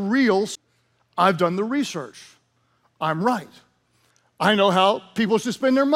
real I've done the research. I'm right. I know how people should spend their